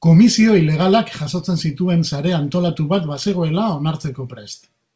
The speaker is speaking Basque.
Komisio ilegalak jasotzen zituen sare antolatu bat bazegoela onartzeko prest.